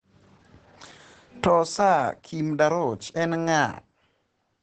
To Sir Kim Darroch en ng'aa?